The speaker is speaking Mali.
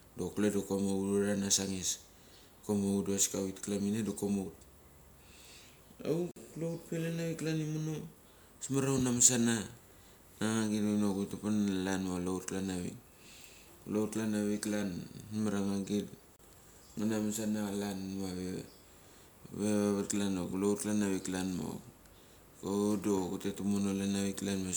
dok kule diva hurana sangis. Koma hut asik huritek klanminia da koma hut, auk kule hut klan avik klan imono. Ambas mamaria huna masana nangik inok hutapana klan ma kule hut klan avik. Kule hut klan avik ambas mamar ngagit nganamasa klan ma ve va vats klan ma kule hut klan avik klan. Hut dok hutet tumono klan ma